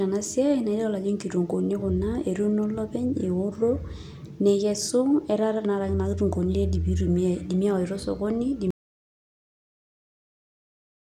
tenasiai nayiolo ajo nkitunkuuni kuna, etuuno olopeny, eoto, nekesu etaa tanakata kuna kitunkuuni ready pitumiai. Idimi awaita osokoni, idim